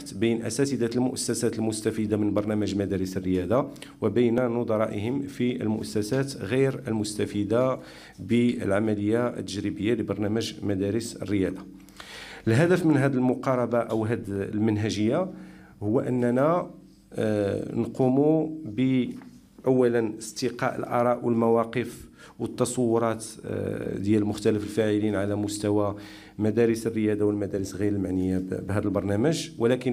بين أساتذة المؤسسات المستفيدة من برنامج مدارس الريادة وبين نظرائهم في المؤسسات غير المستفيدة بالعملية التجريبية لبرنامج مدارس الريادة الهدف من هذه المقاربة أو هذه المنهجية هو أننا آه، نقوم ب اولا استيقاء الاراء والمواقف والتصورات آه، ديال مختلف الفاعلين على مستوى مدارس الرياده والمدارس غير المعنيه بهذا البرنامج ولكن